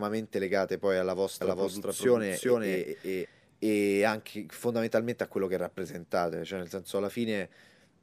legate poi alla vostra produzione e, e, e anche fondamentalmente a quello che rappresentate, cioè nel senso alla fine